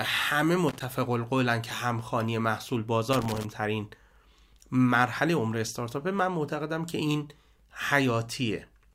همه متفق القولن که همخانی محصول بازار مهمترین مرحله عمر استارتاپه من معتقدم که این حیاتیه